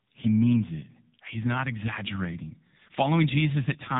he means it. He's not exaggerating. Following Jesus at